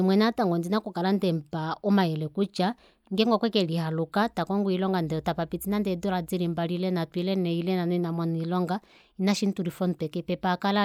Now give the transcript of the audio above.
shimwe natango ondina okukala ndemupa omayele kutya ngeenge okwe kelihaluka takongo oilonga tapapiti nande eedula dili mbali ile nhatu ile nhee ile nhano inamona oilonga inashi mutulifa omutwe kepepe akale